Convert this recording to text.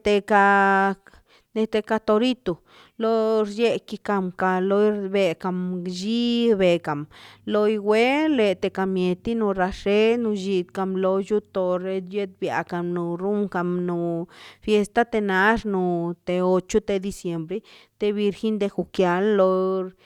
teka ne ka torito lor chietika neeka blli bllekan lo we te kamieti lo rasha xe lli lo cho to le biakan lo runnon kam no fiesta te nax no te ocho de diciembre te virgen de juquial